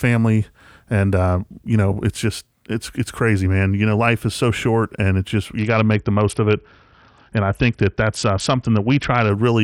family, and uh, you know, it's just it's it's crazy, man. You know, life is so short, and it's just you got to make the most of it. And I think that that's uh, something that we try to really,